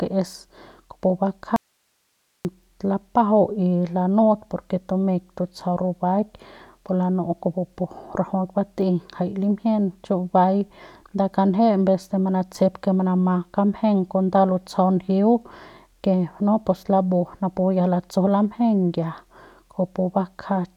ke es kupu bakja lapajau y lanu'u por ke tumeiñ tutsjaut rubaik pu lanu'u kupu pu rajuik bat'ei jai limjien chu bai nda kanje enves de manatsjep ke manama kamjen kon nda lutsjau njiung ke no pus lambu napu ya latsju lamjen ya kupu pu bakja